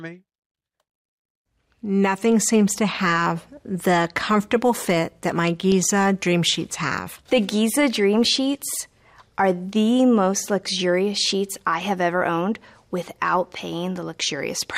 me? Nothing seems to have the comfortable fit that my Giza dream sheets have. The Giza dream sheets are the most luxurious sheets I have ever owned without paying the luxurious